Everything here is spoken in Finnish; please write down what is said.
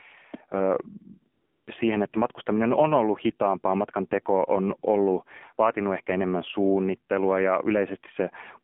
ö, siihen, että matkustaminen on ollut hitaampaa, matkan teko on ollut, vaatinut ehkä enemmän suunnittelua ja yleisesti se